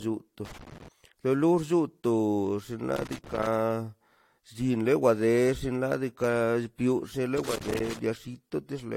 llo kutox dolox lluto xinladika llinle wadex llin ladika wa piox llinla wa dex lia xito